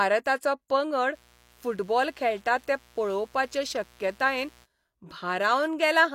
भारताचो पंगड फुटबॉल खेळटा तें पळोवपाचे शक्यतायेन भारावन गेलां